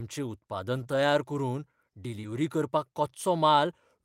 आमचें उत्पादन तयार करून डिलिव्हरी करपाक कच्चो म्हाल